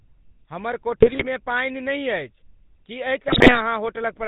हमर कोठरीमे पानि नहि अछि। की एहि तरहेँ अहाँ होटलक